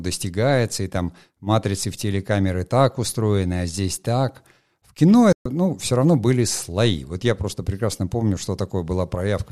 достигается, и там матрицы в телекамеры так устроены, а здесь так. В кино это, ну, все равно были слои. Вот я просто прекрасно помню, что такое была проявка